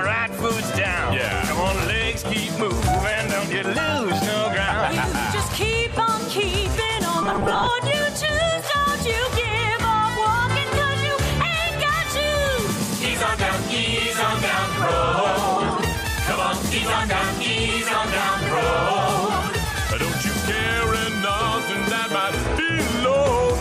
knees on down the road. Don't you care nothing that might be low.